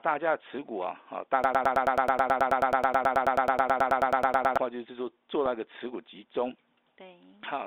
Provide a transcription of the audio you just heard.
大家的持股啊，哈，大话就是说做那个持股集中。对。好，